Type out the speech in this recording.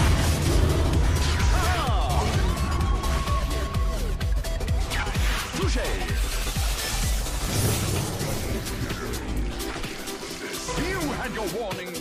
your warning.